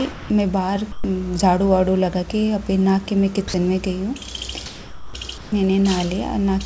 के मैं बाहर झाड़ू वाड़ू लगा के अभी नहा के मैं किचन में गई हूँ मैंने नहा लिया नहा